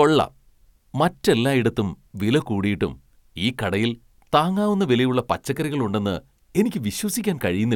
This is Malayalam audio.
കൊള്ളാം, മറ്റെല്ലായിടത്തും വിലകൂടിയിട്ടും ഈ കടയിൽ താങ്ങാവുന്ന വിലയുള്ള പച്ചക്കറികളുണ്ടെന്ന് എനിക്ക് വിശ്വസിക്കാൻ കഴിയുന്നില്ല!